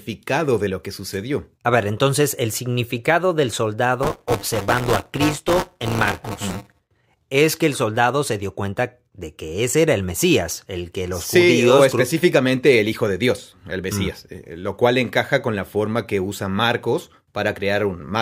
significado de lo que sucedió. A ver, entonces el significado del soldado observando a Cristo en Marcos es que el soldado se dio cuenta de que ese era el Mesías, el que los sí, específicamente el Hijo de Dios, el Mesías, mm. eh, lo cual encaja con la forma que usa Marcos para crear un